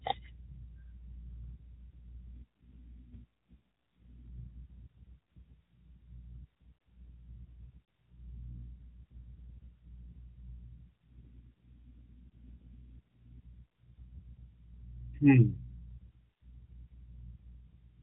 Mm.